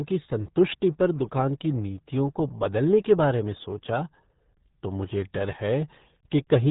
की संतुष्टि पर दुकान की नीतियों को बदलने के बारे में सोचा तो मुझे डर है कि कहीं